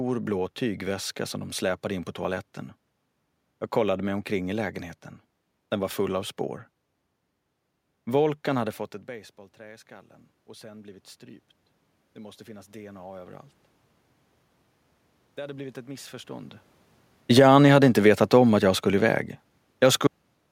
blå tygväska som de släpade in på toaletten. Jag kollade mig omkring i lägenheten. Den var full av spår. Volkan hade fått ett basebollträ i skallen och sen blivit strypt. Det måste finnas DNA överallt. Det hade blivit ett missförstånd. Jani hade inte vetat om att jag skulle iväg. Jag skulle